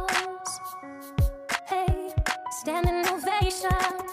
Hey, ovation.